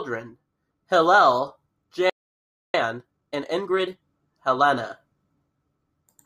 children, Hillel Jan and Ingrid Helena.